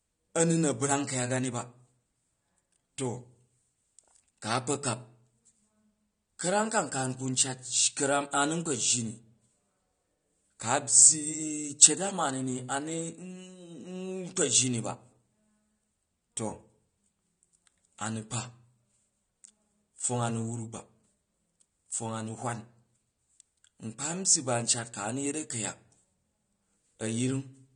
A̱ nu na brang ku̱yak a ni ba to kua kpa kap, ka̱ram ka ka kun eat anu nkpa jji ni ku a̱ byyi cet da ma a̱ nun kpa̱ jji ni ba to a̱nu kpa, pfwong a nu̱ wruk ba, pfwong a nu̱ hwan, nkpa̱ n byyi ba n cat ku a̱ nu yet a̱ku̱yak, a̱yring